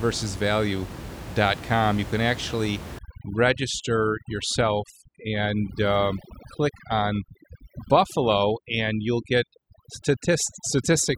costversusvalue.com. You can actually register yourself and um, click on Buffalo, and you'll get statistics